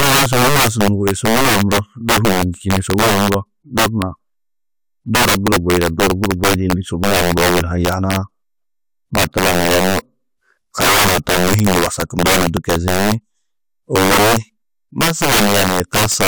aya sôbun-ã su nûŋuri: Sôbun-ã muro dôor hunã ndû čini. Sôbun-ã muro dôor hunã. Dôora budi bui yida, dôor budi bui yidĩ ndû sôbun-ã muro ôwol haya hunã: Matalan aya nû kayuã nua taũ môhiĩ njî wasakundoo ni du keziĩ, ôwonni masalan yaa niĩ tasa